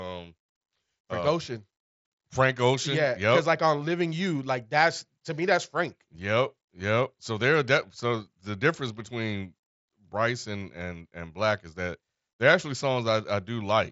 um, Frank uh, Ocean. Frank Ocean. Yeah. Because yep. like on Living You, like that's to me that's Frank. Yep. Yep. So there are that. so the difference between Bryce and and and Black is that they're actually songs I, I do like.